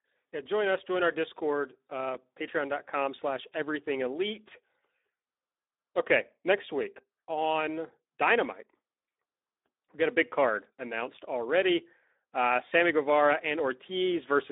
Yeah, join us, join our Discord, uh, patreon.com slash everything elite. Okay, next week on Dynamite. We got a big card announced already. Uh, Sammy Guevara and Ortiz versus